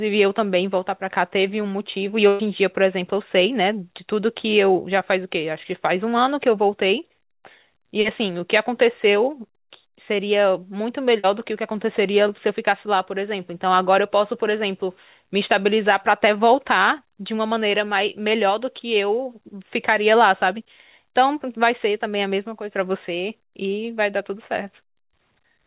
eu também voltar pra cá teve um motivo e hoje em dia, por exemplo, eu sei, né, de tudo que eu já faz o quê? Acho que faz um ano que eu voltei. E assim, o que aconteceu seria muito melhor do que o que aconteceria se eu ficasse lá, por exemplo. Então agora eu posso, por exemplo, me estabilizar para até voltar de uma maneira mais, melhor do que eu ficaria lá, sabe? Então vai ser também a mesma coisa para você e vai dar tudo certo.